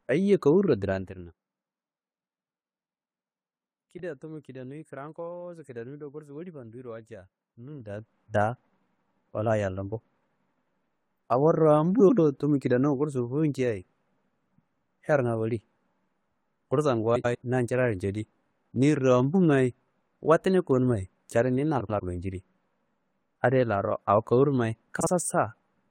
eyiye koro drandirna. Kida tummu kidanuyi kiramkosu kidanimi do gursu woli fanduyiro walcia nunda da wala ayiyallumbu. Awo rambu do tumu kidanim gursu nguwu njiyi hernga woli, gursa nguwuwayi na njirayiro ñadi niyi rambungayi watini konummayi cadu niyi na laro kolonciri adiye laro awo kornummayi kasassa